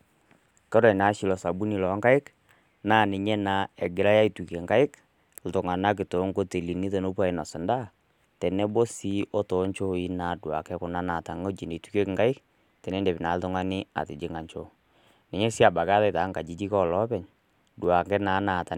kore naashiilo sabunik lo inkaik naa ninye naa egirai aitukie inkaik iltunganak too nkoitelini tenepo ainos indaa tenebo sii o too inchoii duake kuna naata weji naitukeki inkaik teniindip naa ltungani atijing'a inchoo, ninye sii abaki eatae too inkajijik o loopeny duake naa naata